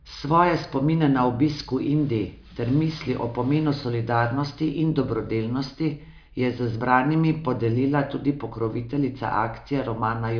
Svoje spomine na obisk v Indiji ter misli o pomenu solidarnosti in dobrodelnosti je z zbranimi podelila tudi pokroviteljica akcije Romana